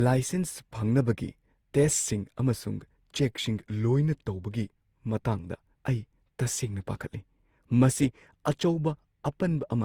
Licence ꯐꯪꯅꯕꯒꯤ ꯇꯦꯁꯠꯁꯤꯡ ꯑꯃꯁꯨꯡ ꯆꯦꯛꯁꯤꯡ ꯂꯣꯏꯅ ꯇꯧꯕꯒꯤ ꯃꯇꯥꯡꯗ ꯑꯩ ꯇꯁꯦꯡꯅ ꯄꯥꯈꯠꯂꯤ꯫ ꯃꯁꯤ ꯑꯆꯧꯕ ꯑꯄꯟꯕ ꯑꯃ